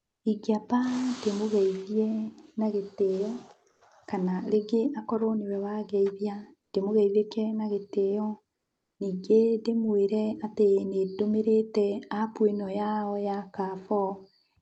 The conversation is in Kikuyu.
Ingĩamba ndĩmũgeithie na gĩtĩo, kana rĩngĩ akorwo nĩwe wa ngeithia ndĩmũgeithĩke na gĩtĩo. Ningĩ ndĩmwĩre atĩ nĩndũmĩrĩte apu ĩno yao ya Carrefour,